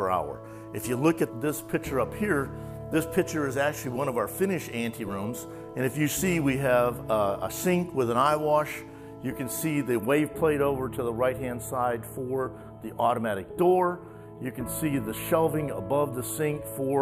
hour. If you look at this picture up here, this picture is actually one of our finished ante rooms. And if you see, we have uh, a sink with an eye wash. You can see the wave plate over to the right-hand side for the automatic door. You can see the shelving above the sink for